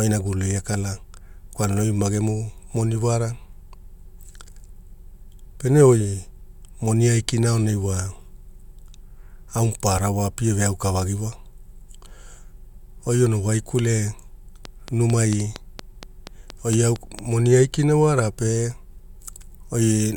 wainagulu ia kalaa kwalana oi magemu moni wara. Pene oi moni aikina aonai wa, au mapaara wa, pieve aokavagi wa. Oi ono waikule numai, oi au moni aikina wara pe, oi